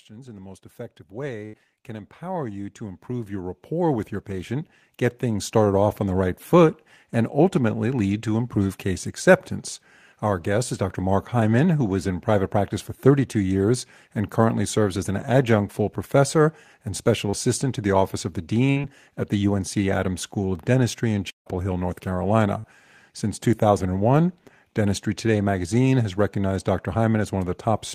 questions in the most effective way can empower you to improve your rapport with your patient, get things started off on the right foot, and ultimately lead to improved case acceptance. Our guest is Dr. Mark Hyman, who was in private practice for 32 years and currently serves as an adjunct full professor and special assistant to the Office of the Dean at the UNC Adams School of Dentistry in Chapel Hill, North Carolina. Since 2001, Dentistry Today magazine has recognized Dr. Hyman as one of the top